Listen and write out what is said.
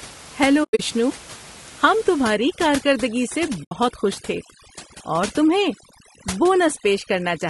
hello Vishnu, ہم تمھاری کارکردگی سے بہت خوش تھے اور تمھیں بونس پیش کرنا